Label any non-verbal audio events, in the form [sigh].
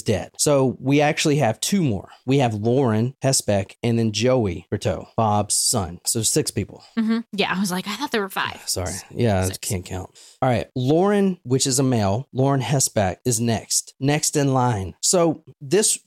dead. So we actually have two more. We have Lauren Hesebeck and then Joey Crotteau, Bob's son. So six people. Mm-hmm. Yeah. I was like, I thought there were five. [sighs] Sorry. Yeah. Six. I can't count. All right. Lauren, which is a male, Lauren Hesebeck is next. Next in line. So this